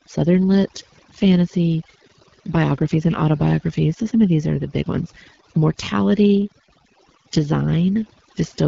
Southern Lit, Fantasy, Biographies and Autobiographies. So, some of these are the big ones Mortality, Design,